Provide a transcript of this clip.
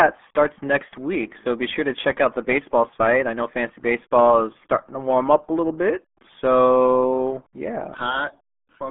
starts next week. So be sure to check out the baseball site. I know Fantasy Baseball is starting to warm up a little bit. So, yeah. Hot